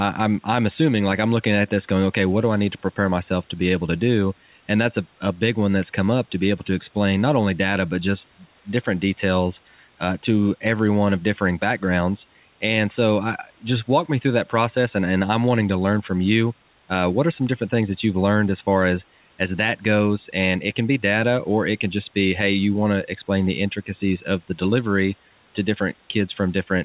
am I'm, I'm assuming like I'm looking at this going, okay, what do I need to prepare myself to be able to do? And that's a, a big one that's come up to be able to explain not only data but just different details uh, to everyone of differing backgrounds. And so, I, just walk me through that process, and, and I'm wanting to learn from you. Uh, what are some different things that you've learned as far as as that goes? And it can be data, or it can just be, hey, you want to explain the intricacies of the delivery to different kids from different